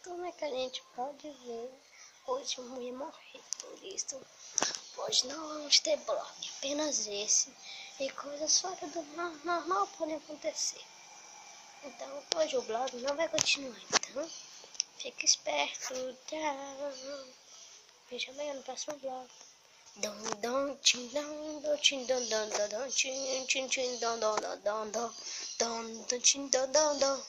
como é que a gente pode ver? Hoje eu me morrer por isso. Hoje não vamos ter blog, apenas esse. E coisas fora do normal podem acontecer. Então, hoje o blog não vai continuar. Então, fique esperto. Tchau. Veja amanhã no próximo blog. Dom dom tim dom dom tim dom dom dom dom tim tim tim dom dom dom dom dom dom dom tim dom dom dom